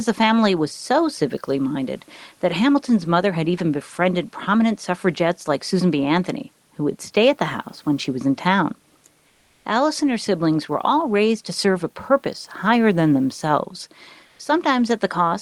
the family was so civically minded that Hamilton's mother had even befriended prominent suffragettes like Susan B. Anthony, who would stay at the house when she was in town. Alice and her siblings were all raised to serve a purpose higher than themselves, sometimes at the cost